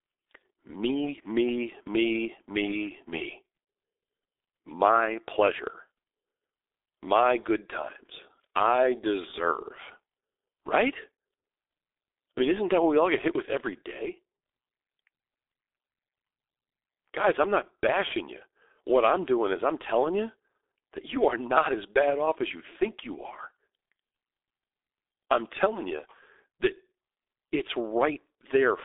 me, me, me, me, me. My pleasure. My good times. I deserve. Right? I mean, isn't that what we all get hit with every day? Guys, I'm not bashing you. What I'm doing is I'm telling you that you are not as bad off as you think you are. I'm telling you that it's right there